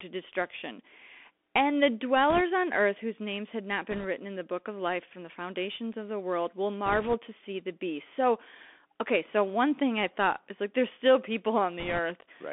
to destruction. And the dwellers on earth, whose names had not been written in the book of life from the foundations of the world, will marvel to see the beast. So, okay, so one thing I thought is like, there's still people on the earth.